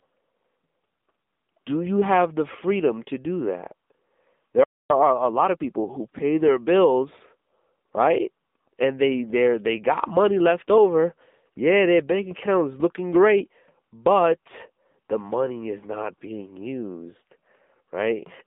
Do you have the freedom to do that? There are a lot of people who pay their bills, right? And they they they got money left over. Yeah, their bank account is looking great, but the money is not being used, right?